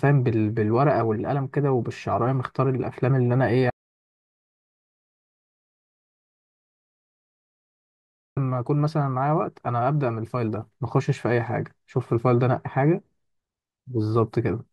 فاهم بال- بالورقه والقلم كده وبالشعرايه مختار الافلام اللي انا ايه ما اكون مثلا معايا وقت انا ابدا من الفايل ده ما اخشش في اي حاجه شوف في الفايل ده نقي حاجه بالظبط كده